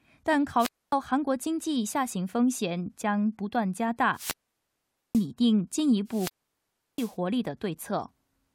但考韩国经济下行风险将不断加大，定进一活力的对策。